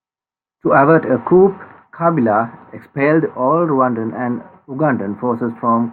To avert a coup, Kabila expelled all Rwandan and Ugandan forces from the